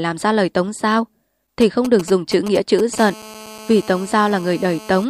làm ra lời Tống Giao thì không được dùng chữ nghĩa chữ giận vì Tống Giao là người đời Tống